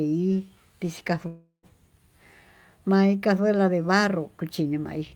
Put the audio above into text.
freir kixka mai casuela de barro, chiño ma'í